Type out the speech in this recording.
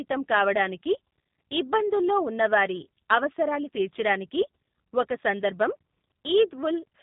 కావడానికి, ఇబ్బందుల్లో ఉన్నవారి అవసరాలు తీర్చడానికి ఒక సందర్భం ఈద్ ఉల్